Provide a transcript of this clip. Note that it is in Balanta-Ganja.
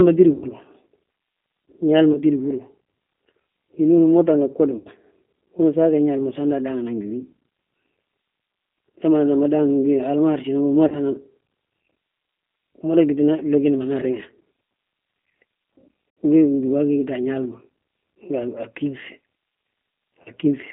ma tídi húru, Ñaali ma tídi húru, hinooni wi ma uŧagna a bgodi unsaage Ñaali ma samda adaangina ngi wi, amadana daangi ngi wi Haala ma harjin mo wi ma nan. Umada gitina glo giindi ma nan riŋe, we windúba we gíta a Ñaali ma, nga a gíŧ, gíŧ